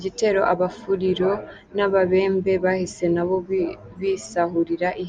gitero abafuliru n’ababembe bahise nabo bisahurira